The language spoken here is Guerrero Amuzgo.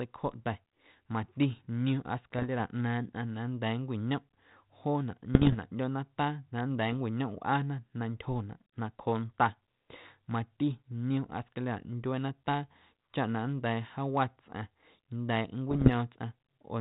nntseicjoꞌ ta̱ mati niom ꞌaascalera ꞌnaaⁿ nnꞌaⁿ na nnda̱a̱ nncweꞌñomꞌ joonaꞌ niomnaꞌ ꞌndyoo nataa na nnda̱a̱ nncweꞌñomꞌ wꞌaana na ntyjonaꞌ nacjooꞌ nta, mati niom ꞌaascalera ndyuee nataa chaꞌ na nnda̱a̱ jaawa tsꞌaⁿ nnda̱a̱ nncweꞌñoom tsꞌaⁿ oo